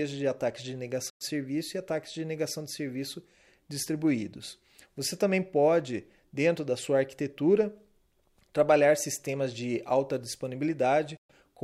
de ataques de negação serviço e ataques de negação de serviço distribuídos. Você também pode, dentro da sua arquitetura, trabalhar sistemas de alta disponibilidade